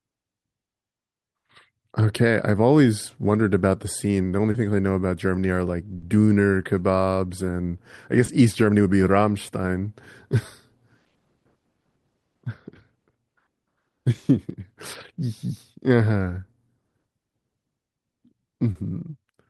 Okay, I've always wondered about the scene. The only things I know about Germany are like Döner kebabs, and I guess East Germany would be Rammstein. Yeah. hmm